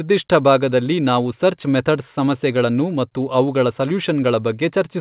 ನಿರ್ದಿಷ್ಟ ಭಾಗದಲ್ಲಿ ನಾವು ಸರ್ಚ್ ಮೆಥಡ್ಸ್ ಸಮಸ್ಯೆಗಳನ್ನು ಮತ್ತು ಅವುಗಳ ಸಲ್ಯೂಶನ್ ಗಳ ಬಗ್ಗೆ